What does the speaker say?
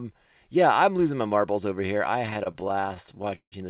yeah, I'm losing my marbles over here. I had a blast watching this